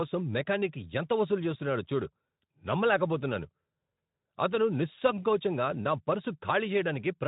కోసం మెకానిక్ ఎంత వసూలు చేస్తున్నాడో చూడు, నమ్మలేకపోతున్నాను! అతను నిస్సంకోచంగా నా పర్సు ఖాళీ చేయడానికి